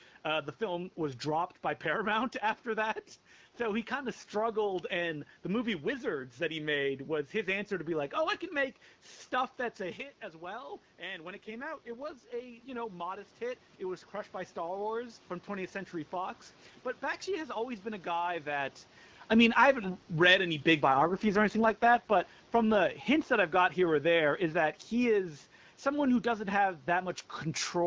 uh, the film was dropped by Paramount after that. So he kind of struggled, and the movie Wizards that he made was his answer to be like, "Oh, I can make stuff that's a hit as well." And when it came out, it was a you know modest hit. It was crushed by Star Wars from 20th Century Fox. But Bakshi has always been a guy that I mean, I haven't read any big biographies or anything like that, but from the hints that I've got here or there, is that he is someone who doesn't have that much control